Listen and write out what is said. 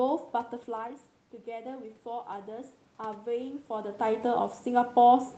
both butterflies together with four others are vying for the title of Singapore's